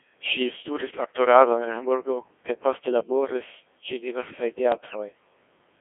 Ŝi studis aktoradon en Hamburgo kaj poste laboris ĉe diversaj teatroj.